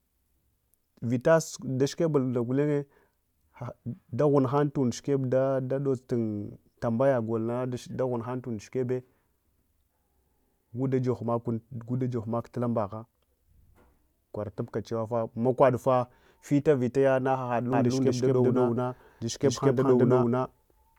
vitas dazhkwebul ngulenye ɗaghunhan bunɗi shikebbe dadosal tambaya golna dahunghan lunda ɛhikebe guda johmakta lambagha kwaratubka cewa anafah makwadfa vita vitayana ahad daghamda daɛhikebe dadowuna ɛhikeh han dadowuna